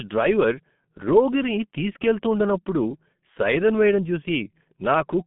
driver రోగిని తీస్కెళ్తూండనప్పుడు siren వేయడం చూసి నాకు